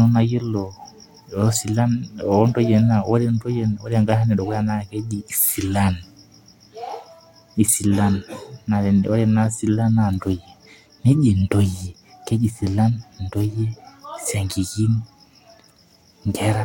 nayiolo osilan ontoyie ore inkarn edukuya nakeji isilal, ore naa silal naa ntoyie, keji silal ntoyie, isiankikin, nkera.